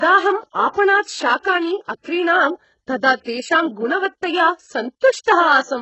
यदाहम् आपणात् शाकानि अक्रीणां तदा तेषां गुणवत्तया सन्तुष्टः आसम्।